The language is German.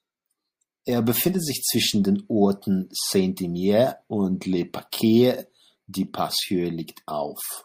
Er befindet sich zwischen den Orten Saint-Imier und Le Pâquier, die Passhöhe liegt auf